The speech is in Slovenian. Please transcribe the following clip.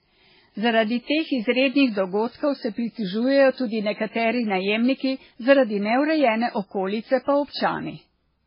Zaradi teh izrednih dogodkov se pritožujejo tudi nekateri najemniki, zaradi neurejene okolice pa občani.